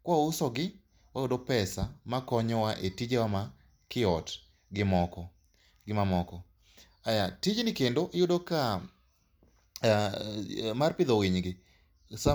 ,kawa uso gi wayudo pesa makonyowa e tije wa ma kiot gi mamoko, tijni kendo iyudo ka yor mar pidho winy gi